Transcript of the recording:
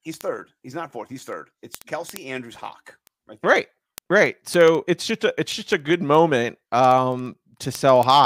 he's third. He's not fourth. He's third. It's Kelce Andrews Hawk. Right. There. Right. Right. So it's just a it's just a good moment um, to sell